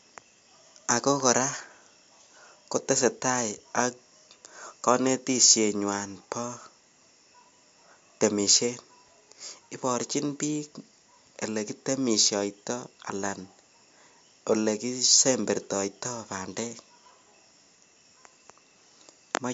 ak ko kora kotesetai ak kobotishenywan no temishet, iborchin biik elekitemishoito alaan olekisembertoito bandek, moche